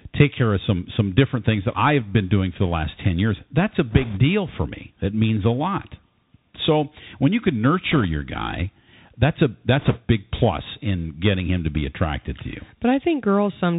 take care of some some different things that I've been doing for the last 10 years, that's a big deal for me. That means a lot. So when you can nurture your guy, that's a that's a big plus in getting him to be attracted to you. But I think girls